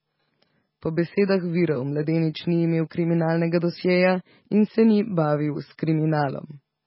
Po besedah virov, mladenič ni imel kriminalnega dosjeja in se ni bavil s kriminalom.